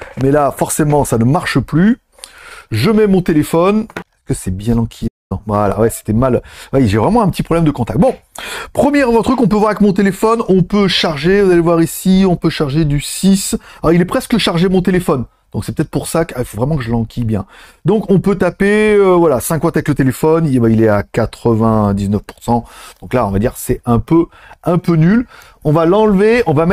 mais là, forcément, ça ne marche plus. Je mets mon téléphone c'est bien est dedans Voilà, ouais, c'était mal. j'ai vraiment un petit problème de contact. Bon, premier truc, on peut voir avec mon téléphone, on peut charger, vous allez voir ici, on peut charger du 6. Alors, ah, il est presque chargé mon téléphone. Donc c'est peut-être pour ça qu'il faut vraiment que je l'enquille bien. Donc on peut taper euh, voilà 5 watts avec le téléphone, il, bah, il est à 99%. Donc là on va dire c'est un peu un peu nul. On va l'enlever, on va